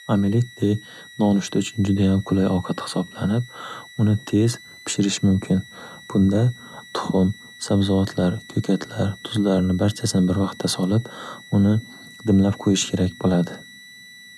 Amlette nonushda uchun juda ham qulay ovqat hisoblanib, uni tez pishirish mumkin, bunda tuxum, sabzavotlar, ko'katlar, tuzlarni barchasini bir vaqtda solib, uni dimlab qo'yish kerak bo'ladi.